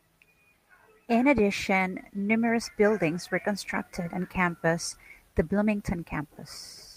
In addition, numerous buildings were constructed on campus the Bloomington campus.